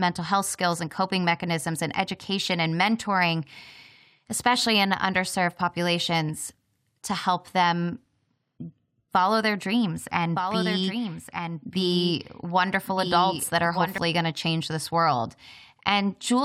mental health skills and coping mechanisms and education and mentoring, especially in underserved populations, to help them follow their dreams and be the wonderful adults that are hopefully going to change this world. And Jewel